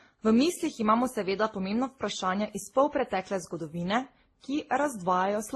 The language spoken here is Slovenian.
V mislih imamo seveda pomembna vprašanja iz polpretekle zgodovine, ki razdvajajo